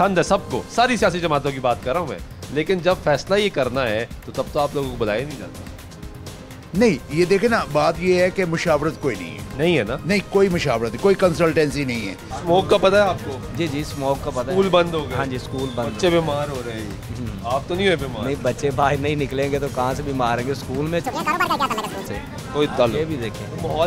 पसंद है सबको सारी सियासी जमातों की बात कर रहा हूँ मैं लेकिन जब फैसला ये करना है तो तब तो आप लोगों को बुलाया नहीं जाता नहीं ये देखे ना बात ये है कि मुशावरत कोई नहीं है नहीं है ना नहीं कोई मुशावरत कोई कंसल्टेंसी नहीं है स्मोक का पता है आपको जी जी स्मोक का पता स्कूल बंद हो गए हाँ जी स्कूल बंद बच्चे बीमार हो रहे हैं हम्म। आप तो नहीं हुए बीमार नहीं बच्चे बाहर नहीं निकलेंगे तो कहाँ से बीमार होंगे स्कूल में छुट्टियाँ कारोबार का क्या तल है स्कूल से कोई तल ये भी देखें तो माहौल